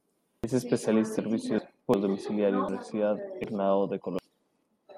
Es especialista Servicios Públicos Domiciliarios Universidad Externado de Colombia.